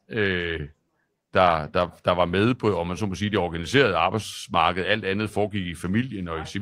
øh, der, der, der var med på, om man så må sige, det organiserede arbejdsmarked. Alt andet foregik i familien og i